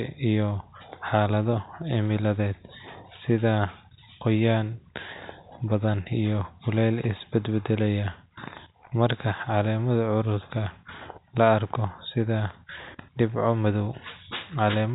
iyo xaalado cimiladeed sida qoyaan badan iyo kulayl isbadbeddelaya. Marka calaamado cudur la arko, sida dhibco madow, caleemo